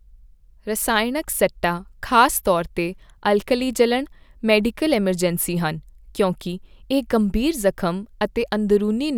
ਰਸਾਇਣਕ ਸੱਟਾਂ, ਖ਼ਾਸ ਤੌਰ 'ਤੇ ਅਲਕਲੀ ਜਲਣ, ਮੈਡੀਕਲ ਐੱਮਰਜੈਂਸੀ ਹਨ, ਕਿਉਂਕਿ ਇਹ ਗੰਭੀਰ ਜ਼ਖ਼ਮ ਅਤੇ ਅੰਦਰੂਨੀ